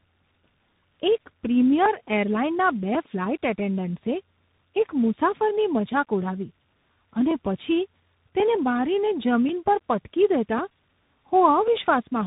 એક પ્રીમિયર એરલાઈનના બે ફ્લાઈટ એટેન્ડન્ટ્સે એક મુસાફરની મજાક ઉડાવી અને પછી તેને મારીને જમીન પર પટકી દેતાં હું અવિશ્વાસમાં